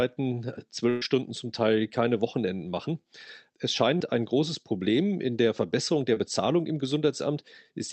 zwölf Stunden zum Teil keine Wochenenden machen. Es scheint ein großes Problem in der Verbesserung der Bezahlung im Gesundheitsamt ist